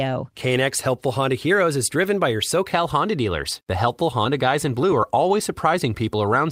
KNX Helpful Honda Heroes is driven by your SoCal Honda dealers. The helpful Honda guys in blue are always surprising people around